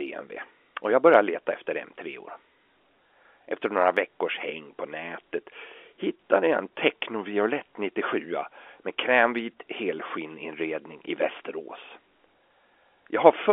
BMW och jag började leta efter M3or. Efter några veckors häng på nätet hittade jag en Technoviolett 97 med krämvit helskinninredning i Västerås. Jag har för